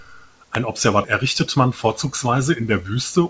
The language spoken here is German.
Ein Observatorium errichtet man vorzugsweise in der Wüste